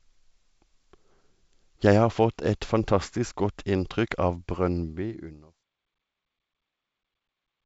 Jeg har fått et fantastisk godt inntrykk av Brøndby under forhandlingene .